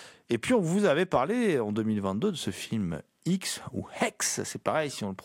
Et puis on vous avait parlé en 2022 de ce film X ou Hex, c'est pareil si on le